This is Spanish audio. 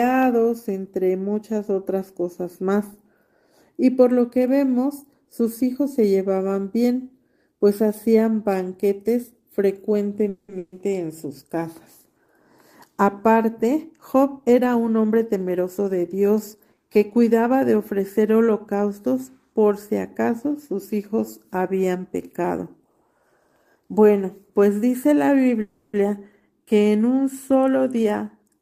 criados, entre muchas otras cosas más. Y por lo que vemos, sus hijos se llevaban bien, pues hacían banquetes frecuentemente en sus casas. Aparte, Job era un hombre temeroso de Dios, que cuidaba de ofrecer holocaustos por si acaso sus hijos habían pecado. Bueno, pues dice la Biblia que en un solo día